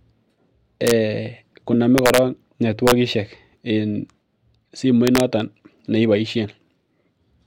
koname koron network en simoit noton nekiboisien